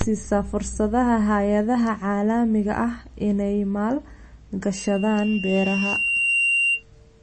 siisaa fursadaha hay'adaha caalamiga ah inay maal-gashadaan beeraha.